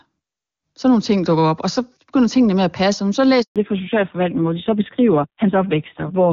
Sådan nogle ting dukker op. Og så begynder tingene med at passe. Og så læser det fra Socialforvaltningen, hvor de så beskriver hans opvækst, og hvor